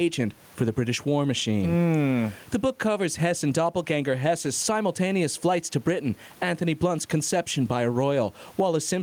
agent for the British war machine. Mm. The book covers Hess and doppelganger Hess's simultaneous flights to Britain, Anthony Blunt's conception by a royal, Wallis